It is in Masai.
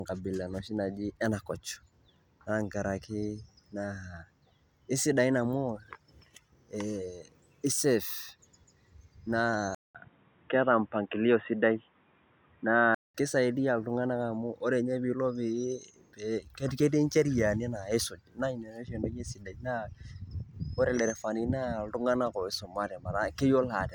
enkabila enoshi naji Ena Coach naa nkaraki naa kesidain amu isave naa keeta mpangilio sidai naa kisaidia iltung'anak amu ore nye piilo um ketii ncheriani naa isuj naa ina oshi entoki sidai naa ore ilderefani naa iltung'anak oisumate metaa keyiolo atereu